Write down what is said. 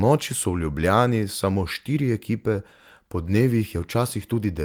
Ponoči so v Ljubljani samo štiri ekipe, podnevi jih je včasih tudi